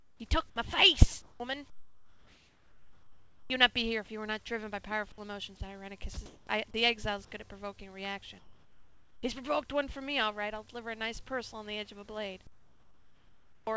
He took my face, woman. You would not be here if you were not driven by powerful emotions that Irenicus I, the exile's good at provoking reaction. He's provoked one for me, all right. I'll deliver a nice purse on the edge of a blade. Or